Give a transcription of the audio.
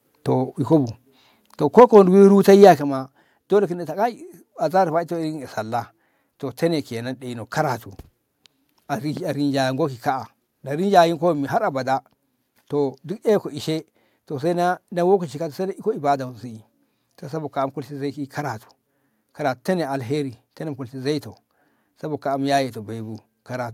to eko bu kolyu rute yakama dole kinne ta ka'a e salla to te ne kenan deno karatu ari- ari janye ko ki ka'a arinjaye komi har abada to duk iye ko ishe to sa na se lokaci se iko ibada wo se ka sabu ka an kolshe karatu ratu tane alheri kan kolshe zei to kamo kaye kai mu yayi ki gai bu karatu